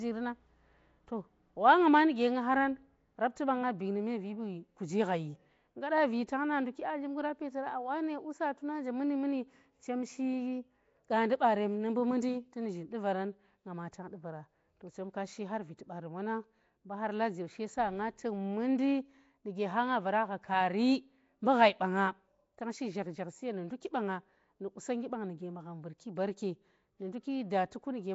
pijiri nang wa nga nuge, nga haran rapti banga bing nu mee vidu kuji ghayi, nga dari tang na nduki a jimguri wa tuna nje muni chem shi qaandi barem nu mbu mundi tu nuzhin du vaaran nga ma tang ɗi vara chem ka shi har viti baren wonang mbu har larji nga tuk mundi nu ge hanga varagha kaari mbu ghai banga, tang shi zhagh zhagh suyen na nduki banga nu qusongnggi bang nuge magham vaarti barke nu nduki